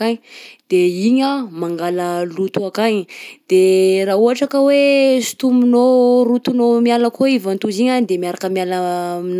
akagny de igny anh mangala loto akagny, de raha ohatra ka hoe sontominao rotonao miala akao i ventouse igny anh de miaraka miala